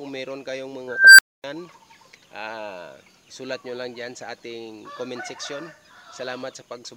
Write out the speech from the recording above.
Kung meron kayong mga katanungan, uh, ah, sulat nyo lang dyan sa ating comment section. Salamat sa